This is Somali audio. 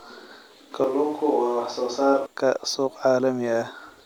Kalluunku waa wax soo saarka suuq caalami ah.